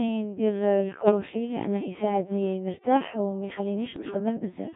ندير الكروشي لأنه يساعدني نرتاح و ما يخلينيش نخمم بزاف.